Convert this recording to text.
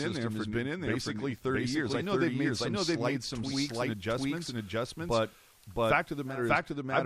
system has been in there for basically 30 years. I know they've made some slight tweaks and adjustments, but fact of the matter is I've